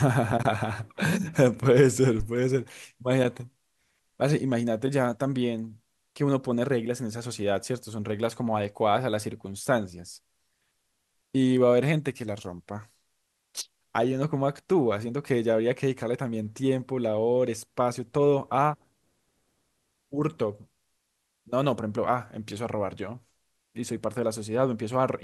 Puede ser, puede ser. Imagínate, parce, imagínate ya también que uno pone reglas en esa sociedad, ¿cierto? Son reglas como adecuadas a las circunstancias y va a haber gente que las rompa. Ahí uno como actúa, siento que ya habría que dedicarle también tiempo, labor, espacio, todo a hurto. No, no, por ejemplo, ah, empiezo a robar yo y soy parte de la sociedad, o empiezo a r-